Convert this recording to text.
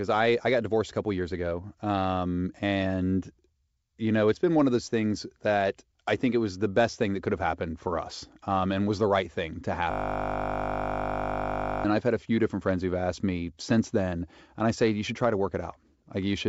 because I I got divorced a couple years ago, um, and you know it's been one of those things that I think it was the best thing that could have happened for us, um, and was the right thing to happen. and I've had a few different friends who've asked me since then, and I say you should try to work it out. Like you